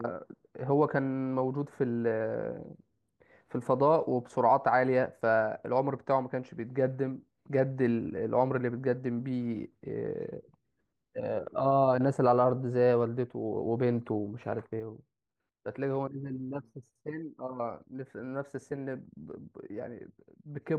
كان موجود في ال في الفضاء وبسرعات عالية فالعمر بتاعه ما كانش بيتقدم جد ال- العمر اللي بيتقدم بيه آه، اه الناس اللي على الارض زي والدته وبنته ومش عارف ايه هتلاقي هو نزل نفس السن اه نفس نفس السن ب... ب... يعني بكبر